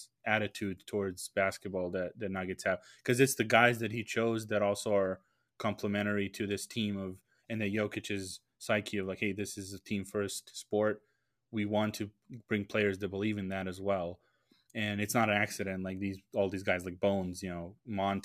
attitude towards basketball that the Nuggets have, because it's the guys that he chose that also are complementary to this team of and the Jokic's psyche of like, hey, this is a team first sport. We want to bring players that believe in that as well. And it's not an accident. Like these, all these guys, like Bones, you know, Monte,